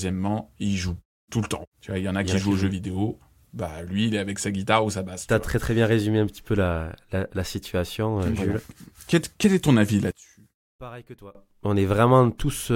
deuxièmement, ils jouent tout le temps. il y en a, qui jouent aux jeux vidéo bah, lui, il est avec sa guitare ou sa basse. Tu très très bien résumé un petit peu la, situation, euh, Jules. Quel, est ton avis là-dessus Pareil que toi. On est vraiment tous